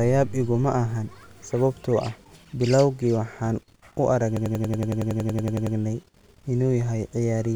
La yaab iguma ahan sababtoo ah bilowgii waxaan u aragnay inuu yahay ciyaaryahan